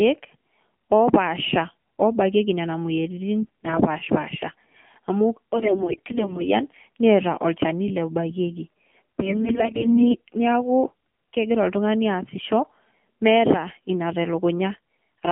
oopaasha obaakeki nenia moyiaritin napaash paasha, amu ore kile emoyian neeta olchaani loobaakeki pee miloo ake naaku kegira iltung'ani aasishoo nemeata enia te lukunyaa